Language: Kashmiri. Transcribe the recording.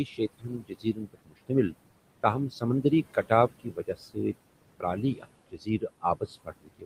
شےتٕرہن جزیرن پیٹھ مشتمل ، تاہم سمندری کٹاؤ کہِ وجہہ سۭتۍ پرالی اکھ جزیرہ آبس پھٹنہٕ كہِ وجہہ